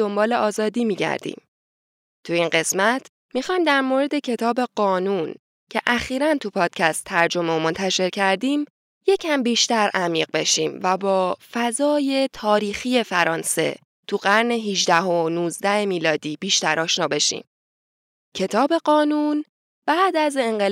دنبال آزادی میگردیم تو این قسمت میخوایم در مورد کتاب قانون که اخیرا تو پادکست ترجمه و منتشر کردیم یکم بیشتر عمیق بشیم و با فضای تاریخی فرانسه تو قرن 18 و 19 میلادی بیشتر آشنا بشیم. کتاب قانون بعد از انقلاب